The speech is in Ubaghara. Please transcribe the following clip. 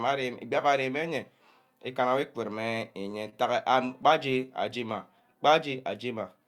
animeh ibiga aremeh enwe ikana wor ikirimeh iye ntack hen gba aje, gba aje meh, gba aje aje na